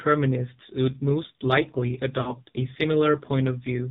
determinists would most likely adopt a similar point of view.